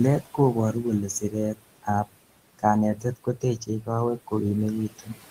koboru kole siret ab kanetet kotechei kowek kogimegitun